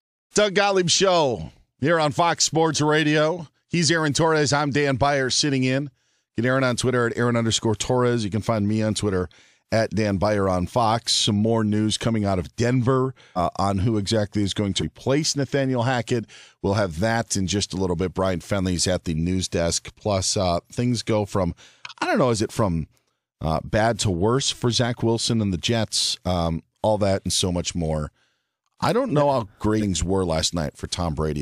Doug Gottlieb Show here on Fox Sports Radio. He's Aaron Torres. I'm Dan Beyer sitting in. Get Aaron on Twitter at Aaron underscore Torres. You can find me on Twitter at Dan Beyer on Fox. Some more news coming out of Denver uh, on who exactly is going to replace Nathaniel Hackett. We'll have that in just a little bit. Brian Fenley's at the news desk. Plus, uh, things go from, I don't know, is it from uh, bad to worse for Zach Wilson and the Jets? Um, all that and so much more I don't know how great things were last night for Tom Brady